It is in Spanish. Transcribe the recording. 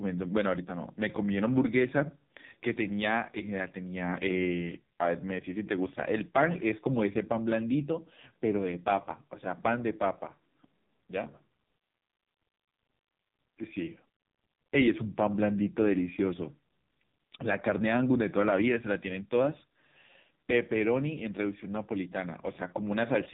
comiendo, bueno, ahorita no, me comí una hamburguesa que tenía, en general tenía, eh, a ver, me decís si te gusta, el pan es como ese pan blandito, pero de papa, o sea, pan de papa, ¿ya? Sí. Ey, es un pan blandito delicioso. La carne Angus de toda la vida, se la tienen todas. Pepperoni en reducción napolitana, o sea, como una salsita